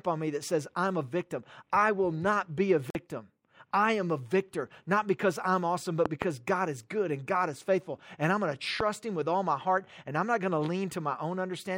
on me that says I'm a victim. I will not be a victim. I am a victor, not because I'm awesome, but because God is good and God is faithful. And I'm going to trust Him with all my heart, and I'm not going to lean to my own understanding